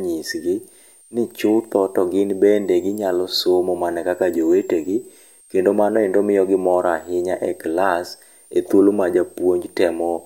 onyisgi, ni chutho to gin bende ginyalo somo mana kaka jowetegi, kendo mano endo miyogi mor ahinya e klas, e thuolo ma japuonj temo